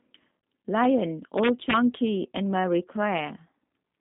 Lion Old Chang Kee and Marie Claire